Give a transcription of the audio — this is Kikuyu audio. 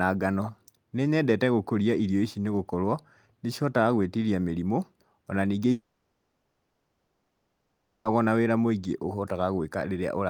na ngano. Nĩ nyendete gũkũria irio ici nĩgũkorwo nĩ cihotaga gũĩtiria mĩrimũ ona ningĩ itikoragwo na wira mũingĩ ũhotaga gwĩka rĩrĩa